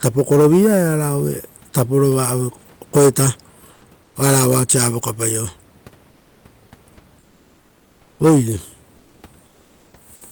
tapokoroviva aue koetaoarava osa vokapaiook.